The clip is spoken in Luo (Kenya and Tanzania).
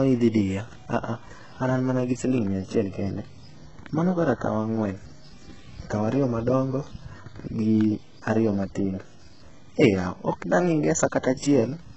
idhi diya a a an mana gi siling mia achiel kende, mano kara kaw ang'wen, kaw ariyo madongo gi ariyo matindo ,ee yaw ok dang ingesa kata achiel,